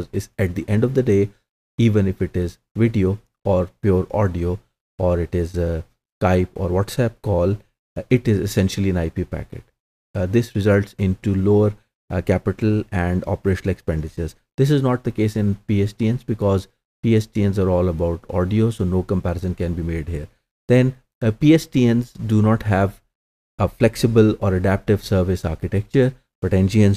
it's at the end of the day even if it is video or pure audio or it is a skype or whatsapp call uh, it is essentially an ip packet uh, this results into lower uh, capital and operational expenditures this is not the case in PSTNs because PSTNs are all about audio, so no comparison can be made here. Then uh, PSTNs do not have a flexible or adaptive service architecture, but NGNs